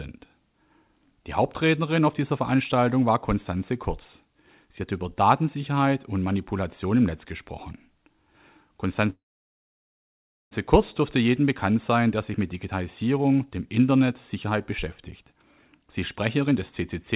sind. Die Hauptrednerin auf dieser Veranstaltung war Konstanze Kurz. Sie hat über Datensicherheit und Manipulation im Netz gesprochen. Konstanze Kurz durfte jedem bekannt sein, der sich mit Digitalisierung, dem Internet, Sicherheit beschäftigt. Sie ist Sprecherin des CCC,